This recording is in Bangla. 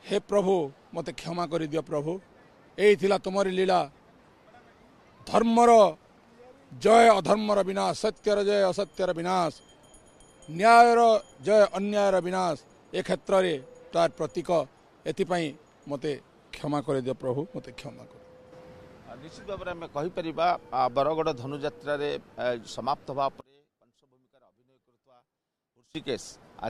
হে প্রভু মতে ক্ষমা করে দিও প্রভু এই লা তোমার লীলা ধর্মর জয় অধর্মর বিনাশ সত্যর জয় অসত্যর বিনাশ ন্যায়র জয় অন্যায়র বিনাশ এ ক্ষেত্রে তার প্রতীক এথিপাই মতে ক্ষমা করে দিও প্রভু মতে ক্ষমা করে নিশ্চিত ভাবে আমি କହିପାରିବା বরগড় ধনুযাত্রার সমাপ্ত হওয়া পরে କଂସ ଭୂମିକାରେ ଅଭିନୟ କରୁଥିବା ହୃଷିକେଶ